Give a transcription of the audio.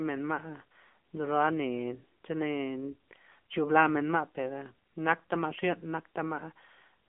men ma' nzoro'a men chele nchupla men ma' per nakta ma' xyon nakta ma'